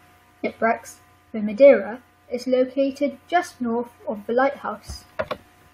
shipwrecks, the "Madeira", is located just north of the lighthouse.